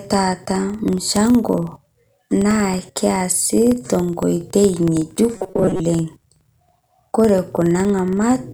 taata mchango naa keesi tenkoitoi ng'ejuk oleng ore Kuna ng'amat